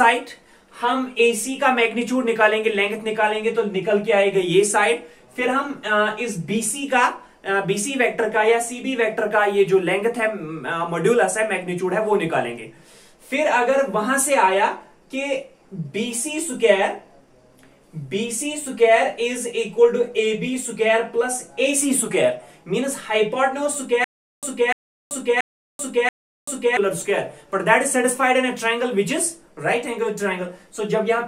side हम ए सी का magnitude निकालेंगे लेंथ निकालेंगे तो निकल के आएगा ये साइड फिर हम इस बी सी का बी सी वैक्टर का या सी बी वैक्टर का ये जो लेंथ है मॉड्यूलस है मैग्नीच्यूड है वो निकालेंगे फिर अगर वहां से आया कि B C square B C square is equal to A B square plus A C square means hypotenuse square square but that is satisfied in a triangle which is right angle triangle so जब यहाँ